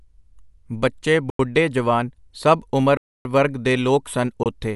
ਬੱਚੇ , ਬੁੱਢੇ ਜਵਾਨ ਸਭ ਉਮਰ ਵਰਗ ਦੇ ਲੋਕ ਸਨ ਓਥੇ